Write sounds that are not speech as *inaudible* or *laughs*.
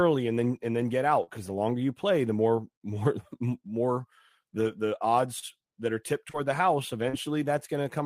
early and then and then get out because the longer you play, the more *laughs* more more the the odds that are tipped toward the house. Eventually, that's going to come